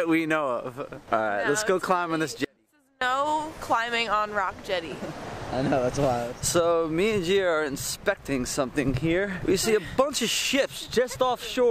we know of. All right, no, let's go climb on this jetty. no climbing on Rock Jetty. I know, that's wild. So me and Gia are inspecting something here. We see a bunch of ships just offshore.